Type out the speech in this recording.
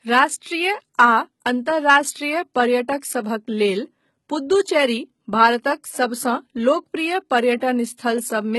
राष्ट्रीय आ अन्तर्राष्ट्रीय पर्यटक सभक लेल पुद्दुचेरी भारतक सबसँ लोकप्रिय पर्यटन स्थल